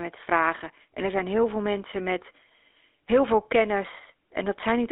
met vragen. En er zijn heel veel mensen met heel veel kennis. En dat zijn niet